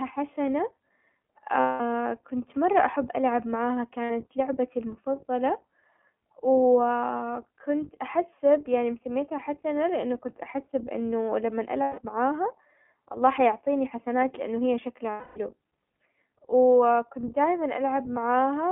حسنة، كنت مرة احب العب معاها كانت لعبتي المفضلة، و كنت احسب يعني مسميتها حسنة لانه كنت احسب انه لمن العب معاها الله حيعطيني حسنات، لانه هي شكلها حلو، وكنت دايما العب معاها